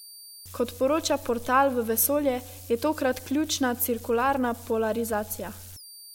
Kot poroča Portal v vesolje, je tokrat ključna cirkularna polarizacija.